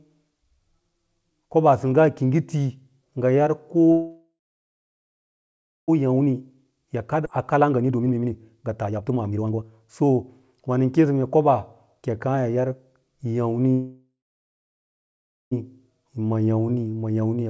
koɓaasɚngga ki yi ngɚti ngɚ win hana yà mni yi kaɗaa kala ngani kit as yabto manbiriwa, so wa nɚn kii koɓaa ki yi kàà yi yàmm ma yamni ma amin yi